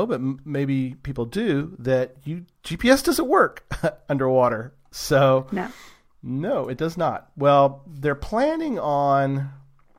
but maybe people do, that you GPS doesn't work underwater. So no. No, it does not. Well, they're planning on.